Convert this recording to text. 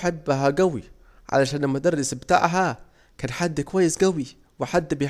بحبها جوي، عشان المدرس بتاعها حد كويس جوي وحد